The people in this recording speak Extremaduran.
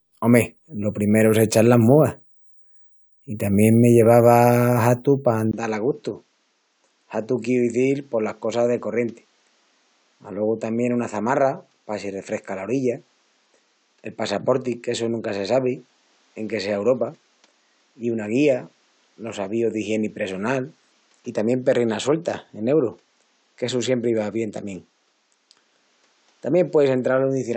Ome, lo primeru es echal las múas. I tamién me llevava hatu pa andal a gustu, hatu quiu izil pos las cosas de corrienti. Alogu tamién una çamarra pa si refresca la orilla. El passaporti, qu'essu nunca se sabi, enque sea Uropa. I una guía, los avíus d'igieni pressonal, i tamién perrinas sueltas, en eurus, qu'essu siempri va bien tamién. Tamién pueis entral un izionariu